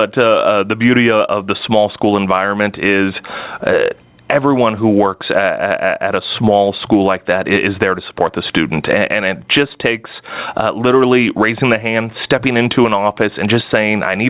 but uh, uh, the beauty of the small school environment is uh, everyone who works at, at, a small school like that is there to support the student. And, it just takes uh, literally raising the hand, stepping into an office, and just saying, I need